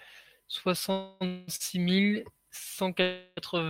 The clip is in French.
soixante-six mille cent quatre-vingts